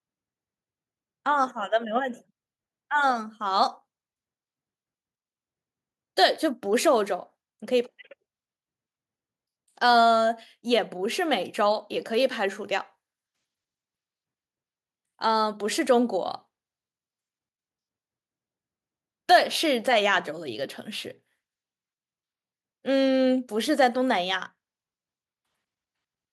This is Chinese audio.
嗯，好的，没问题。嗯，好。对，就不是欧洲，你可以，呃，也不是美洲，也可以排除掉。呃，不是中国，对，是在亚洲的一个城市。嗯，不是在东南亚，